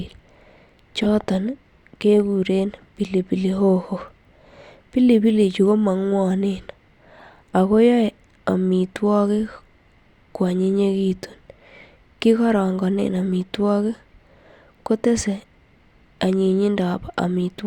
choton kekuren pilipili hoho, pilipilichu ko mangwonen, akoyae amitwogik kwanyinyekitun, kikorongonen amitwogik, kotese anyinyindab amitwogik